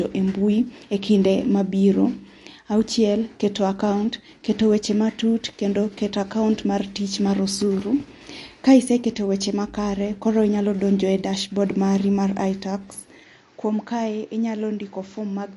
e mbui e kinde mabiro. Auchiel, keto akaunt, keto weche matut kendo keto akaunt mar osuru, ka iseketo weche makare koro inyalo donjoe akaunt mari mar itax, kuom kae ,inyalo ndiko form mag